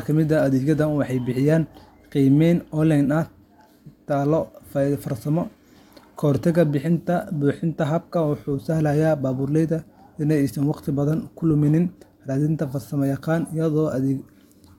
ka mid ah adeegyada waxay bixiyaan qiimeyn online ah iyo talo farsamo ka hor inta aan la bixin adeeg buuxa. Habkani wuxuu u sahlayaa baabuurleyda in aysan waqti badan ku lumin raadinta farsamo yaqaan, iyadoo